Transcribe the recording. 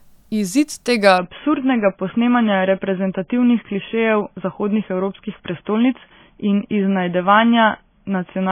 Izid tega absurdnega posnemanja reprezentativnih klišejev zahodnih evropskih prestolnic in iznajdevanja nacionalne